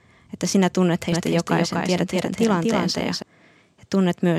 että sinä tunnet heistä jokaisen, tiedät heidän tilanteensa ja, ja tunnet